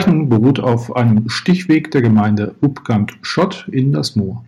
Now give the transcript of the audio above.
beruht auf einem Stichweg der Gemeinde Upgant-Schott in das Moor.